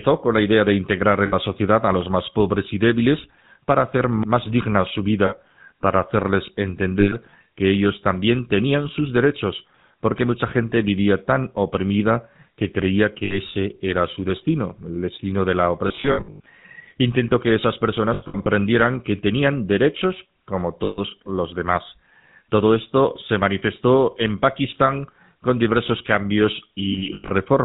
con la idea de integrar en la sociedad a los más pobres y débiles para hacer más digna su vida, para hacerles entender que ellos también tenían sus derechos, porque mucha gente vivía tan oprimida que creía que ese era su destino, el destino de la opresión. Intentó que esas personas comprendieran que tenían derechos como todos los demás. Todo esto se manifestó en Pakistán con diversos cambios y reformas.